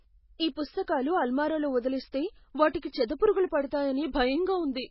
ఈ పుస్తకాలు అల్మారాలో వదిలేస్తే, వాటికి చెదపురుగులు పడతాయని భయంగా ఉంది.